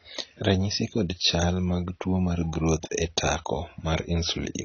ranyisi kod chal mag tuo mar groth e tako mar Insulinoma